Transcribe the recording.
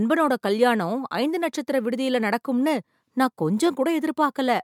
நண்பனோட கல்யாணம் ஐந்து நட்சத்திர விடுதியில நடக்கும்னு நான் கொஞ்சம் கூட எதிர்பாக்கல